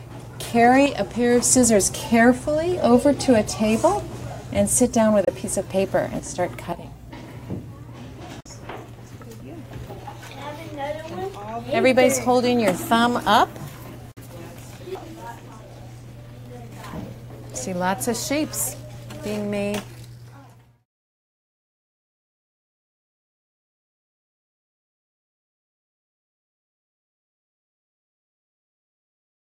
carry a pair of scissors carefully over to a table and sit down with a piece of paper and start cutting? Everybody's holding your thumb up. See lots of shapes being made.